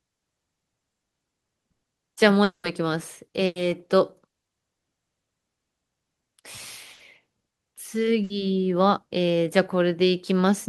じゃあもう問いきます。えーっと。次は、えー、じゃあこれでいきます